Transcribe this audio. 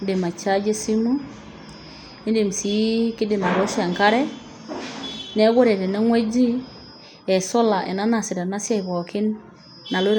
indim ai charge e esimu, indim sii kiindim atoosho enkare. Neeku ore tene wueji e solar ena naasita ena siai pookin naloito